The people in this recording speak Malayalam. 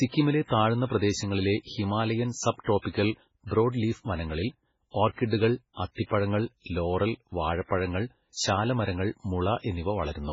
സിക്കിമിലെ താഴ്ന്ന പ്രദേശങ്ങളിലെ ഹിമാലയൻ സബ്ട്രോപിക്കൽ ബ്രോഡ്ലീഫ് വനങ്ങളിൽ ഓർക്കിഡുകൾ, അത്തിപ്പഴങ്ങൾ, ലോറൽ, വാഴപ്പഴങ്ങൾ, ശാലമരങ്ങൾ, മുള എന്നിവ വളരുന്നു.